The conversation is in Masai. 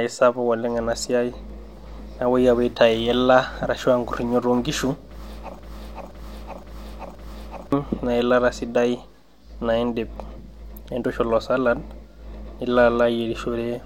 eisapuk oleng ena siai napuoi apuo aitai iila ashua inkurrinyo tonkishu neilata sidai naidim nitushul osalad nilo alo ayierishore